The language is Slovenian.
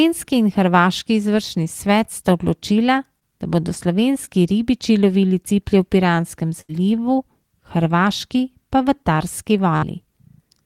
Slovenski in hrvaški izvršni svet sta odločila, da bodo slovenski ribiči lovili ciplje v Piranskem zalivu, hrvaški pa v Tarski vali.